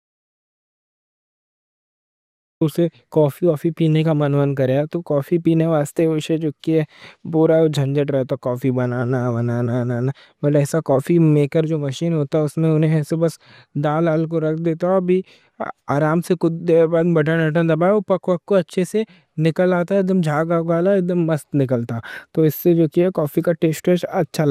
اسے کوفی پینے کا منون کریا، تو کوفی پینے واسطے جو کہ ہے بورا ہے، جھنجٹ رہتا۔ تو کوفی بنانا بنانا بنانا۔ ایسا کوفی میکر جو مشین ہوتا ہے، اس میں بس ڈال رکھ دیتا ہے، ابھی آرام سے بٹن دبائے وہ کوفی کو اچھے سے نکل آتا ہے۔ جھاگا والا ادھم مست نکلتا، تو اس سے جو کہ ہے کوفی کا ٹیسٹ ٹیسٹ اچھا